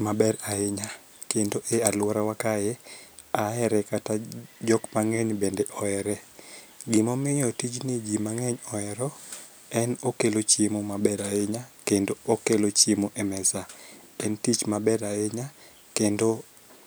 maber ahinya kendo e aluorawa kae ahere kata jok mang'eny bende ohere. Gimomiyo tijni jii mang'eny ohero, en okelo chiemo maber ahinya kendo okelo chiemo e mesa en tich maber ahinya. Kendo